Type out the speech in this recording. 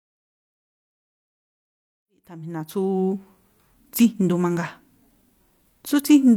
mangaa natsúu̱nꞌ má iri̱ꞌtha̱mi̱jna̱ tsúúú tsíjndu mangaa. Tsú tsíjndu